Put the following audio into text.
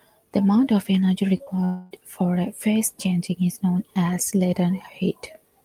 The amount of energy required for a phase change is known as latent heat.